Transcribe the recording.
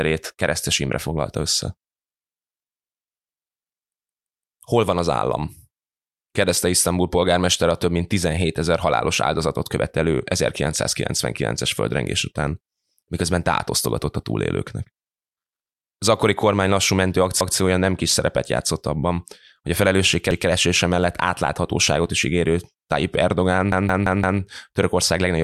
hátterét Keresztes Imre foglalta össze. Hol van az állam? Kérdezte Isztambul polgármester a több mint 17 ezer halálos áldozatot követelő 1999-es földrengés után, miközben tátosztogatott a túlélőknek. Az akkori kormány lassú mentő akciója nem kis szerepet játszott abban, hogy a felelősség keresése mellett átláthatóságot is ígérő Tayyip Erdogan Törökország legnagyobb